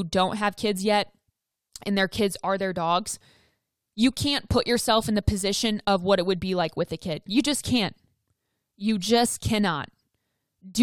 don't have kids yet and their kids are their dogs. You can't put yourself in the position of what it would be like with a kid. You just can't. You just cannot. Do